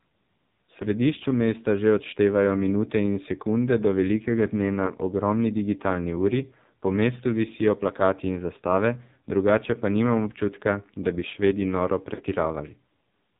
V središču mesta že odštevajo minute in sekunde do velikega dne na ogromni digitalni uri, po mestu visijo plakati in zastave, drugače pa nimam občutka, da bi Švedi noro pretiravali.